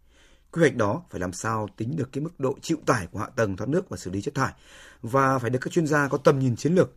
Quy hoạch đó phải làm sao tính được cái mức độ chịu tải của hạ tầng thoát nước và xử lý chất thải và phải được các chuyên gia có tầm nhìn chiến lược